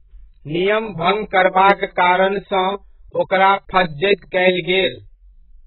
नियम भङ्ग करबाक कारणसँ ओकरा फज्झति कयल गेल।